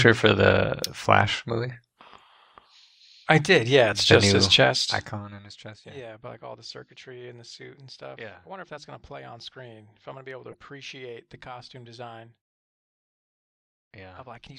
mm. for the Flash movie? I did. Yeah, it's The just his chest. Icon in his chest. Yeah. yeah, but like all the circuitry and the suit and stuff. Yeah. I wonder if that's going to play on screen. If I'm going to be able to appreciate the costume design. Yeah. I'm like, can you